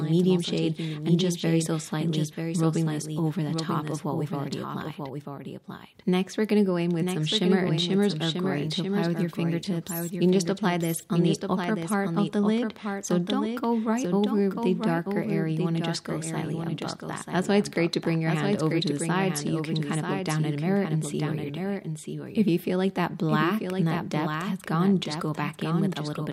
lines, I'm also taking the medium shade and just very so slightly rubbing this over the top of what we've already applied. Next, we're gonna go in with some shimmer and shimmers are great to apply with your fingertips. You can just apply this on the upper part of the lid. So don't go right over the darker area. You wanna just go slightly above that. That's why it's great to bring your hand over to the side so you can kind of look down at a mirror and see what you're doing. If you feel like that black and that depth has gone, just go